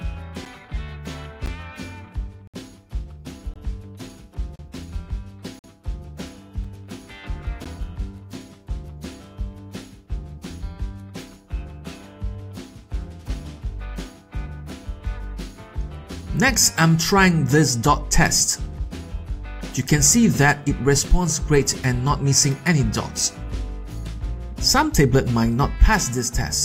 Next, I'm trying this dot test. You can see that it responds great and not missing any dots. Some tablet might not pass this test